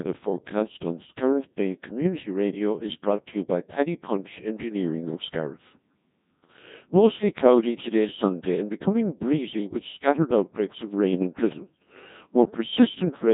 weather forecast on Scariff Bay Community Radio is brought to you by Paddy Punch Engineering of Scariff. Mostly cloudy today, Sunday, and becoming breezy with scattered outbreaks of rain and drizzle. More persistent